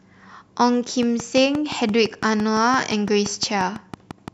Ong Kim Seng Hedwig Anuar and Grace Chia